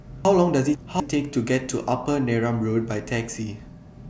How Long Does IT Take to get to Upper Neram Road By Taxi